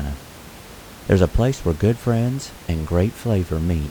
There's a place where good friends and great flavor meet.